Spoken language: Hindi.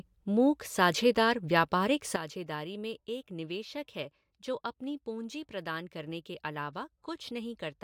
मूक साझेदार व्यापारिक साझेदारी में एक निवेशक है जो अपनी पूँजी प्रदान करने के अलावा कुछ नहीं करता।